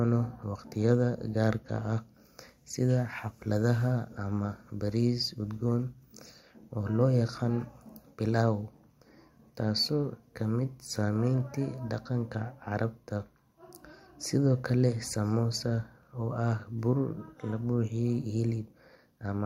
cuno waqtiyada gaarka ah sida xafladaha ama cashooyinka gaarka ah. Magaalada Mombasa, waxaa laga cunaa cuntooyin badeed sida kalluun la shiilay iyo bariis udgoon oo loo yaqaan pilau, taasoo ka timid saameynta dhaqanka Carabta. Sidoo kale, samosa, oo ah bur la buuxiyay hilib ama